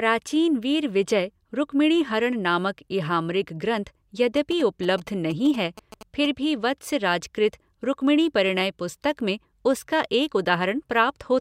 प्राचीन वीरविजय रुक्मिणीहरण नामक ईहामृग ग्रन्थ यद्यपि उपलब्ध नहीं है फिर भी वत्सराज कृत रुक्मिणीपरिणय पुस्तक में उसका एक उदाहरण प्राप्त